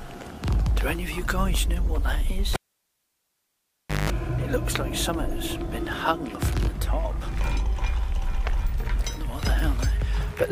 Do any of you guys know what that is? It looks like something's been hung from the top. what the hell eh? But